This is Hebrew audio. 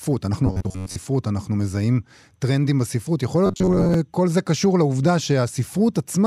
אנחנו הרי תוכנית ספרות, אנחנו מזהים טרנדים בספרות, יכול להיות שכל זה קשור לעובדה שהספרות עצמה,